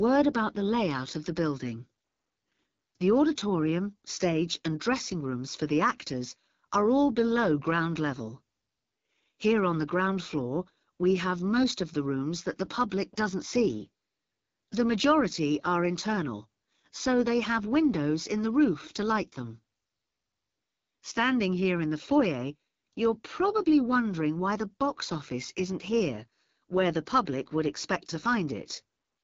word about the layout of the building. The auditorium, stage and dressing rooms for the actors are all below ground level. Here on the ground floor, we have most of the rooms that the public doesn't see. The majority are internal, so they have windows in the roof to light them. Standing here in the foyer, you're probably wondering why the box office isn't here, where the public would expect to find it.